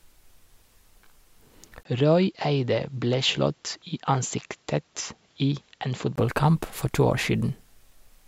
Roy Eide ble slått i ansiktet i en fotballkamp for to år siden.